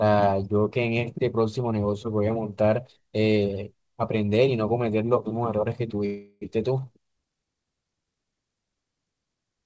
para yo que en este próximo negocio que voy a montar, eh, aprender y no cometer los mismos errores que tuviste tú?